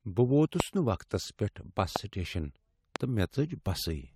بہٕ ووتس نہٕ وقتس پٮ۪ٹھ بس سٹیشن تہٕ مےٚ ژٔج بسٕے۔